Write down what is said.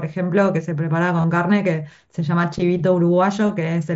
ejemplo, que se prepara con carne que se llama chivito uruguayo, que es el